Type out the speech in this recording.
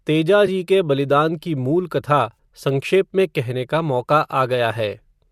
तेजाजी के बलिदान की मूल कथा, संक्षेप में कहने का मौका आ गया है